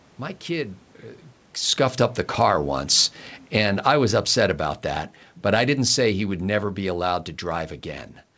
my kid uh, scuffed up the car once and I was upset about that, but I didn't say he would never be allowed to drive again.